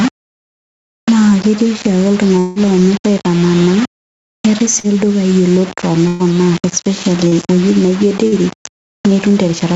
naa ketii oshiake iltung'anak lomir aitamanaa, eetae si ildukai yiolot omir kuna especially wojiting naijo dairy, nitum terishata